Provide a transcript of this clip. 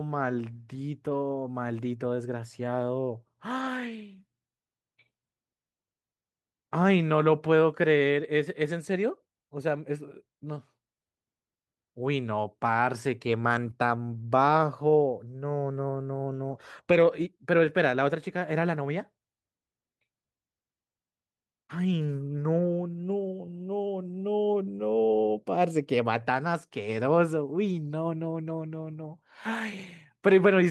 maldito, maldito desgraciado. Ay, ay, no lo puedo creer. ¿Es, es en serio? O sea, es, no. Uy, no, parce, qué man tan bajo. No, no, no, no. Pero, y- pero espera, ¿la otra chica era la novia? Ay, no, no, no, no, no, parce, que va tan asqueroso. Uy, no, no, no, no, no. Ay, pero bueno, y